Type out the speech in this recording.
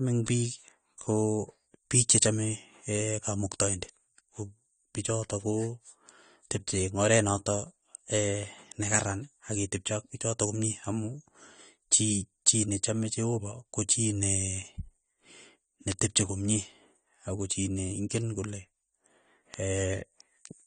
eng' piik ko, piik che chame kamuktaindet, ko pichotok ko tepche eng' oret notok nekaran akitepche ak pichotok komie amu chi chii nechame cheopa ko chii ne netepche komye, ako chi ne ingen kole